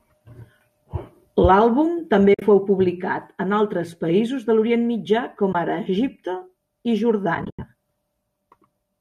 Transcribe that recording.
L'àlbum també fou publicat en altres països de l'Orient Mitjà com ara Egipte i Jordània.